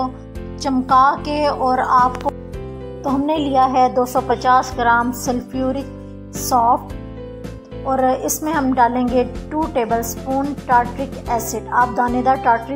चमका के और आपको तो हमने लिया है 250 ग्राम सल्फ्यूरिक सॉफ्ट और इसमें हम डालेंगे two tablespoon tartaric acid आप दानेदार टार्ट्री